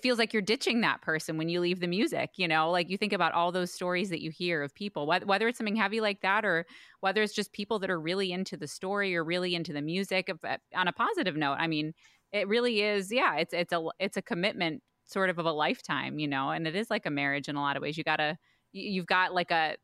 feels like you're ditching that person when you leave the music, you know? Like, you think about all those stories that you hear of people, wh- whether it's something heavy like that or whether it's just people that are really into the story or really into the music of, uh, on a positive note. I mean, it really is, yeah, it's, it's a, it's a commitment sort of of a lifetime, you know? And it is like a marriage in a lot of ways. You gotta, you've got like a,